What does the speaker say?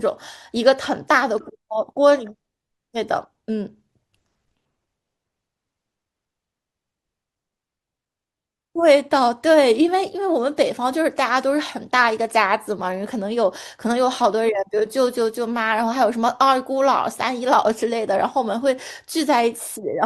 种一个很大的锅锅里，对的，嗯，味道对，因为因为我们北方就是大家都是很大一个家子嘛，人可能有可能有好多人，比如舅舅舅妈，然后还有什么二姑姥、三姨姥之类的，然后我们会聚在一起，然